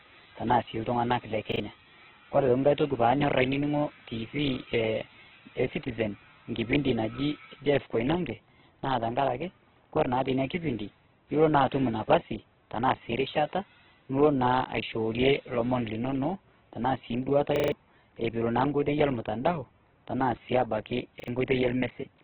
tenaa sii iltunganak le Kenya . Ore tee nkae toki panyorr aininingo tv e citizen, kipindi naji Jeff Koinange naa tenkaraki ore tina kipindi ilo si atum napasi tenaa sii rishata nilo naa aishoorie ilomon linono tenaa si nduata ino ipiru naa nkoitoi ormutandao tenaa sii abaiki tenkoitoi or message.